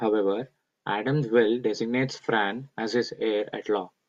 however, Adam's will designates Fran as his heir at law.